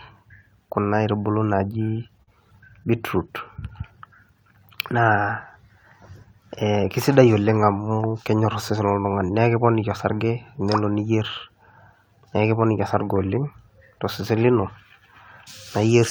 kuna aitubulu naaji beetroot naa ee kisidai oleng' amu kenyor osesen loltung'ani neekiponiki osarge enelo niyer nekiponiki osarge oleng' to sesen lino naa iyer